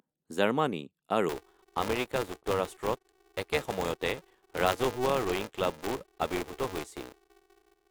Germany আৰু America যুক্তৰাষ্ট্ৰত একে সময়তে ৰাজহুৱা ৰ’য়িং ক্লাববোৰ আৱিৰ্ভূত হৈছিল।